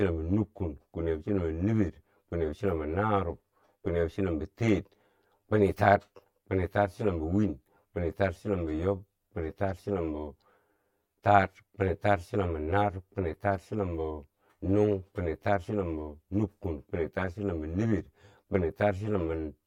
chilombo nukkun, kwini yob chilombo niber, kwini yob chilombo narob kwini yob chilombo teer, kwini taar, kwini taar chilombo win, kwini taar chilombo yob, kwini taar chilombo taar, kwini taar chilombo naar, kwini taar chilombo nuung, kwini taar chilombo nukkun, kwini taar chilombo niber, kwini taar chilombo